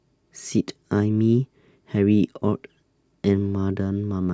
Seet Ai Mee Harry ORD and Mardan Mamat